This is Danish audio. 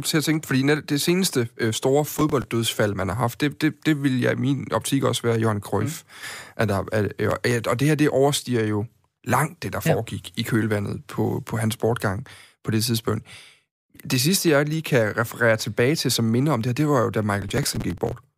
til at tænke, fordi det seneste øh, store fodbolddødsfald, man har haft, det, det, det vil jeg i min optik også være Johan Cruyff. Mm. At, at, øh, at, og det her, det overstiger jo langt det, der foregik ja. i kølvandet på, på hans bortgang på det tidspunkt. Det sidste, jeg lige kan referere tilbage til som minder om det her, det var jo, da Michael Jackson gik bort.